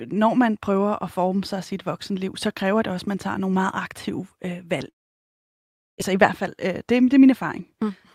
når man prøver at forme sig sit voksenliv, så kræver det også, at man tager nogle meget aktive øh, valg, Altså i hvert fald, øh, det, det er min erfaring. Mm.